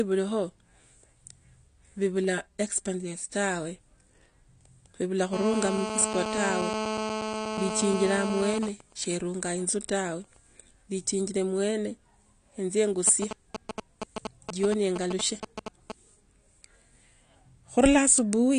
ni bubula expensestawe. Ndiichinjira omwene, sirunga inzo tawe ndiechinjira omwene enjia enyusie jioni engalushe khurura asubuhi